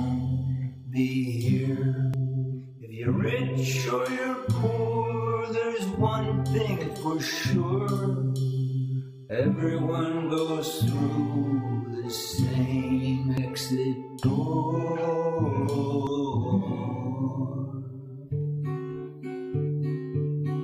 sure you're poor, there's one thing for sure. Everyone goes through the same exit door.